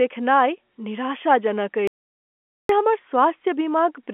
देखनाइ निराशाजनक हमर स्वास्थ्य बीमाक